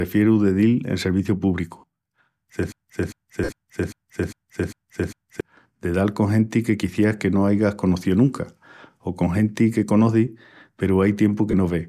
prefieru de dil en serviciu púbricu, cenzillzmenti de dal con genti que quiciás que no aigas conocíu nunca o con genti que conocis peru ai tiempu que no ves.